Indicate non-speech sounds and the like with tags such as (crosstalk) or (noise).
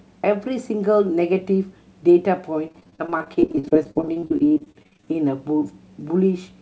every single negative data point the market is responding to it in a (unintelligible) bullish